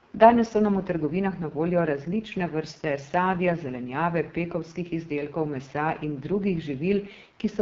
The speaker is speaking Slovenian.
Danes so nam v trgovinah na voljo različne vrste sadja, zelenjave, pekovskih izdelkov, mesa in drugih živil, ki so